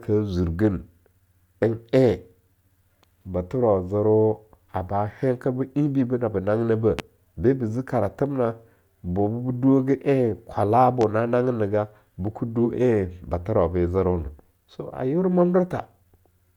ka zwirgin en'en bathoran zerwo a ba henker bo enbi binabe nangin beh, be bi zi koratheb na bo be bi duwage en kwala mer na nan gin ne ga, bi ke du-en bathorau be zerwona, so a yeore mwandirtha,